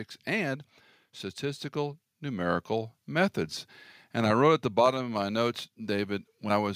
and statistical numerical methods. And I wrote at the bottom of my notes, David, when I was